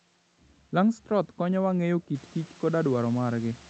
Langstroth konyowa ng'eyo kit Kich koda dwaro maggi.